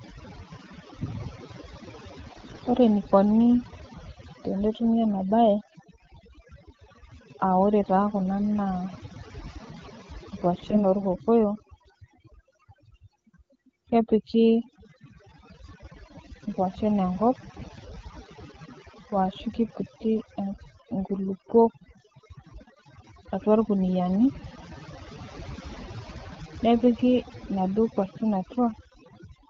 Ore eneikoni tenetumi ena baye, aa ore taa kuna naa inkwashen oolkokoyo, kepiki inkwashen enkop o ashu keiputi inkulukwok atua ilkuniyani, nepiki inadauo kwashen atua,